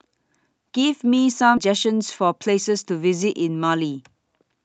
Give Me Some suggestions For Places to visit in Male